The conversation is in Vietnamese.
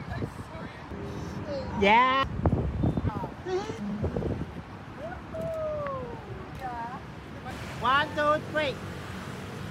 Yeah. One, two, three.